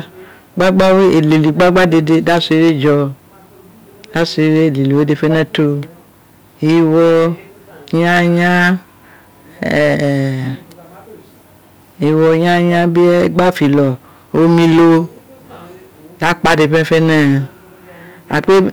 elilo igbagba olede da sere jo da sere elilo we dede fene fene do wo yanyan wo yanyan biri gbafeho onmi lo da kpa dede fene fene